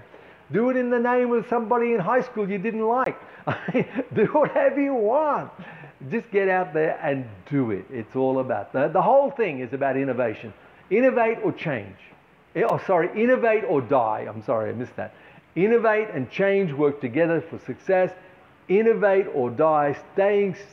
Do it in the name of somebody in high school you didn't like. do whatever you want just get out there and do it. It's all about that. The whole thing is about innovation. Innovate or change. Eh, oh, sorry, innovate or die. I'm sorry, I missed that. Innovate and change work together for success. Innovate or die, staying